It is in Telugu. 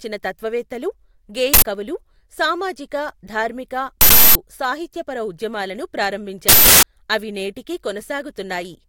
తత్వవేత్తలు, గేయకవులు సామాజిక ధార్మిక మరియు సాహిత్యపర ఉద్యమాలను ప్రారంభించారు, అవి నేటికీ కొనసాగుతున్నాయి.